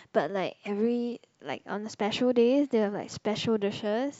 but like every like on the special days they have special dishes